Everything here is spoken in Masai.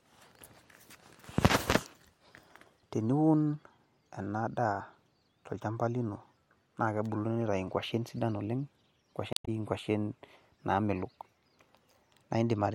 Teniun ena daa te lchamba lino naa kebulu neitai ngoshen sidan oleng, ngoshen ngoshen naamelok ,naa indim